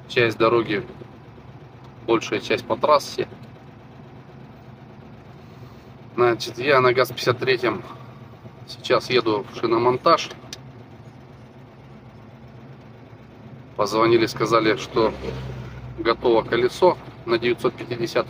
Часть дороги, большая часть по трассе. Значит, я на ГАЗ-53 сейчас еду в шиномонтаж. Позвонили, сказали, что готово колесо на 950